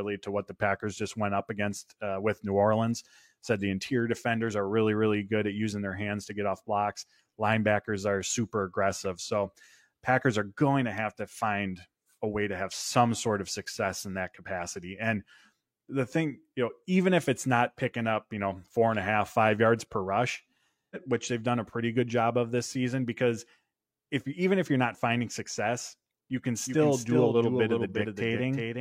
to what the Packers just went up against uh, with New Orleans. Said the interior defenders are really, really good at using their hands to get off blocks. Linebackers are super aggressive. So, Packers are going to have to find a way to have some sort of success in that capacity. And the thing, you know, even if it's not picking up, you know, four and a half, five yards per rush, it, which they've done a pretty good job of this season because if even if you're not finding success, you can still do a little bit of the dictating